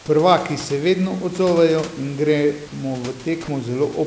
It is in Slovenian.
Prvaki se vedno odzovejo in gremo v tekmo zelo